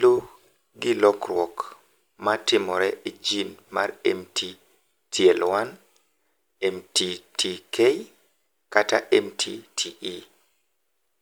gi lokruok ma timore e jin mar MT TL1, MT TK, kata MT TE.